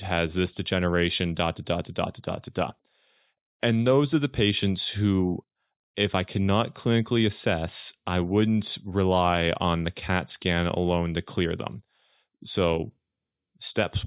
has this degeneration, dot, dot, dot, dot, dot, dot, dot. And those are the patients who if I cannot clinically assess, I wouldn't rely on the CAT scan alone to clear them. So, steps